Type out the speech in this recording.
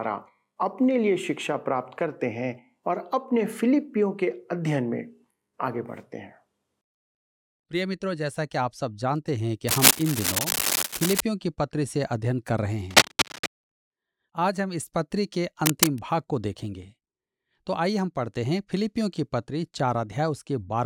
अपने लिए शिक्षा प्राप्त करते हैं और अपने फिलिपियों के अध्ययन में आगे बढ़ते हैं प्रिय मित्रों जैसा कि आप सब जानते हैं कि हम इन दिनों फिलिपियों की पत्री से अध्ययन कर रहे हैं आज हम इस पत्री के अंतिम भाग को देखेंगे तो आइए हम पढ़ते हैं फिलिपियों की पत्री चार अध्याय उसके बारह